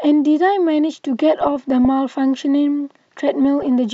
and did I manage to get off the malfunctioning treadmill in the gym